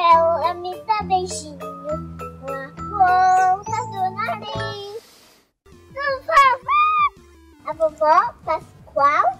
me dá beijinho na ponta do nariz. Por favor. A vovó Pascoal,